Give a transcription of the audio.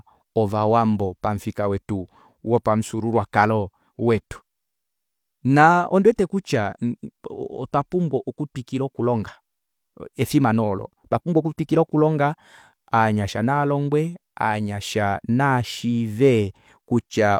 ovawambo pamufika wetu wopamufyuululwakalo wetu naa ondiwete kutya otwa pumbwa okutwikila okulonga efimano oolo otwa pumbwa okutwikila okulonga ovanyasha naalongwe ovanyasha navashiive kutya